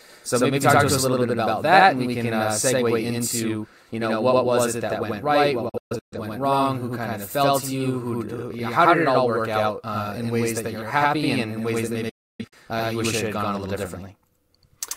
So maybe talk mm-hmm. to us a little bit about that and we can uh, segue into, you know, what was it that went right? What was it that went wrong? Who kind of fell to you? Who, who you know, how did it all work out uh, in ways that you're happy and in ways that maybe uh, you wish it had gone a little differently?